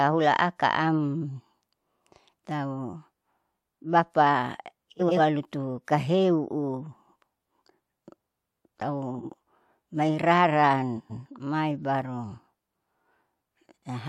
hula akaam tau bapa ewalutu kaheu u tau mairaran maibaru